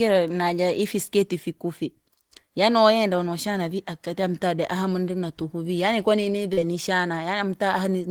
ivikire naja ifisiketi fikufi, yani woyenda wendoshana vi aka akata mtada aaha mundri na tuku vii, yani kwanini vyenishana, yani amu ta aha ni-